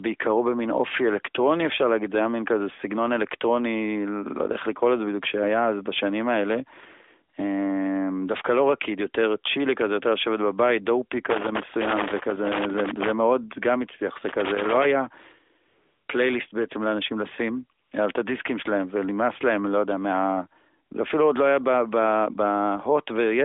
בעיקרו במין אופי אלקטרוני, אפשר להגיד, זה היה מין כזה סגנון אלקטרוני, לא יודע איך לקרוא לזה בדיוק, שהיה אז בשנים האלה. אמ, דווקא לא רק איד, יותר צ'ילי כזה, יותר לשבת בבית, דופי כזה מסוים וכזה, זה, זה מאוד גם הצליח, זה כזה, לא היה פלייליסט בעצם לאנשים לשים, היה את הדיסקים שלהם ונמאס להם, לא יודע, מה... זה אפילו עוד לא היה בהוט ויס